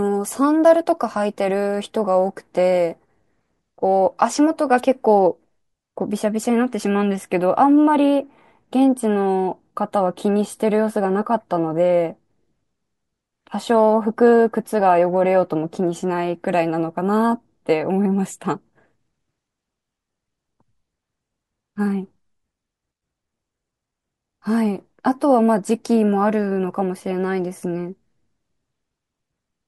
の、サンダルとか履いてる人が多くて、こう、足元が結構、こう、びしゃびしゃになってしまうんですけど、あんまり現地の方は気にしてる様子がなかったので、多少服、靴が汚れようとも気にしないくらいなのかなって思いました。はい。はい。あとは、まあ、時期もあるのかもしれないですね。